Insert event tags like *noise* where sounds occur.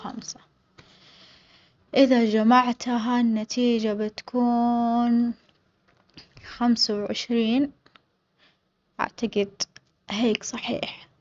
وخمسة، إذا جمعتها النتيجة بتكون *hesitation* خمسة وعشرين أعتجد هيك صحيح